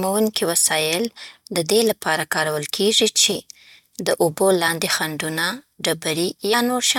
معلوموونکي وسایل د دې لپاره کارول کېږي چې: د اوبو لاندې خنډونه، ډبرې، یا نور